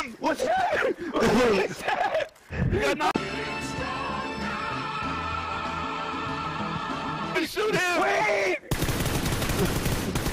What's that? What's that? You got nothing. Shoot him! Wait!